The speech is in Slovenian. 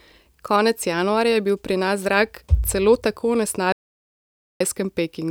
Konec januarja je bil pri nas zrak celo tako onesnažen kitajskem Pekingu.